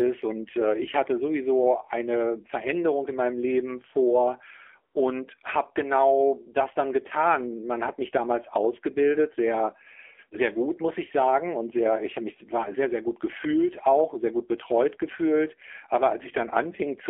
ist. Und äh, ich hatte sowieso eine Veränderung in meinem Leben vor und habe genau das dann getan. Man hat mich damals ausgebildet, sehr sehr gut, muss ich sagen. Und sehr, ich habe mich sehr, sehr gut gefühlt auch, sehr gut betreut gefühlt. Aber als ich dann anfing zu